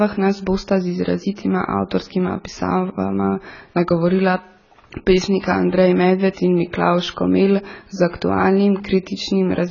nas bosta z izrazitima avtorskima pisavama nagovorila pesnika Andrej Medved in Miklavž Komelj, z aktualnim, kritičnim